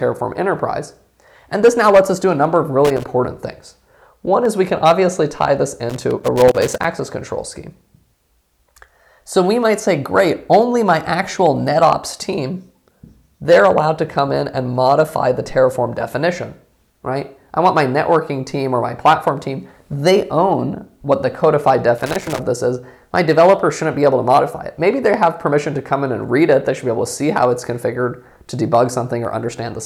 Terraform Enterprise. And this now lets us do a number of really important things. One is we can obviously tie this into a role-based access control scheme. So we might say, great, only my actual NetOps team, they're allowed to come in and modify the Terraform definition, right? I want my networking team or my platform team, they own what the codified definition of this is. My developer shouldn't be able to modify it. Maybe they have permission to come in and read it. They should be able to see how it's configured to debug something or understand the